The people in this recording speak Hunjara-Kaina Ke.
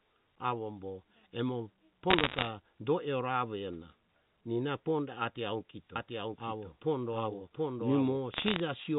avombo emo pondota do eora awo ena. ninai pondo ati au kito awo nimo pondo bija kiou